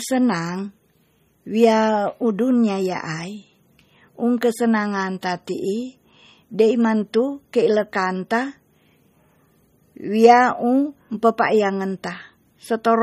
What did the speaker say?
mesenang wia u dunia yaai un kesenangan ta ti'i dei mantu kek lekan ta wia um pepakyangenta. sa toro